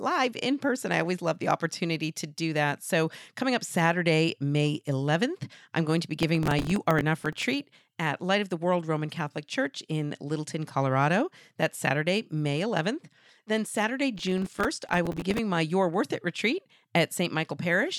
live in person. I always love the opportunity to do that. So, coming up Saturday, May 11th, I'm going to be giving my You Are Enough retreat at Light of the World Roman Catholic Church in Littleton, Colorado. That's Saturday, May 11th. Then Saturday, June 1st, I will be giving my "You're Worth It retreat at St. Michael Parish